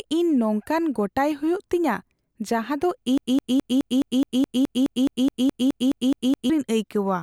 ᱤᱧ ᱱᱚᱝᱠᱟᱱ ᱜᱚᱴᱟᱭ ᱦᱩᱭᱩᱜ ᱛᱤᱧᱟ ᱡᱟᱦᱟᱸ ᱫᱚ ᱵᱚᱛᱚᱨᱤᱧ ᱟᱹᱭᱠᱟᱹᱣᱟ